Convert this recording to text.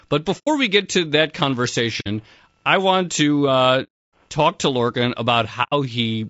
But before we get to that conversation, I want to uh, talk to Lorcan about how he